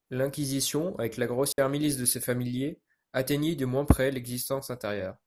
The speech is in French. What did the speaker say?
L'inquisition, avec la grossière milice de ses familiers, atteignit de moins près l'existence intérieure.